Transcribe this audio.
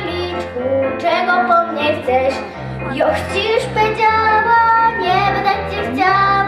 już powiedziała, nie będę cię chciała,